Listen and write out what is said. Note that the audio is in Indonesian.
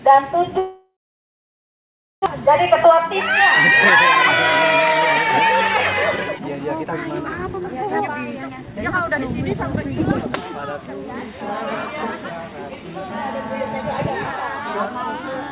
dan tunjuk menjadi ketua timnya. Iya, iya kita gimana? Biasanya bisa. Ya kalau udah di sini sampai hilang.